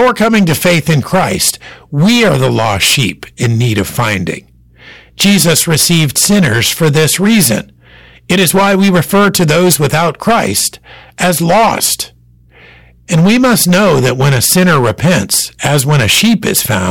coming to faith in Christ, we are the lost sheep in need of finding. Jesus received sinners for this reason. It is why we refer to those without Christ as lost. And we must know that when a sinner repents, as when a sheep is found,